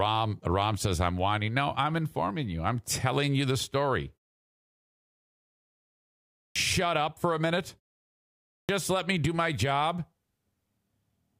"Aram, Aram says I'm whining. No, I'm informing you. I'm telling you the story. shut up for a minute? just let me do my job?